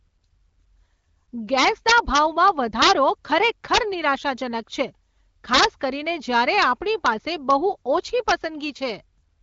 ગેસના ભાવમાં વધારો ખરેખર નિરાશાજનક છે, ખાસ કરીને જ્યારે આપણી પાસે બહુ ઓછી પસંદગી છે.